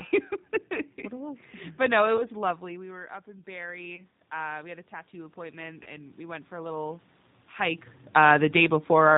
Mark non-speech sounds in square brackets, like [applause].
[laughs] little... But no, it was lovely. We were up in Barrie. Uh, we had a tattoo appointment and we went for a little hike uh, the day before our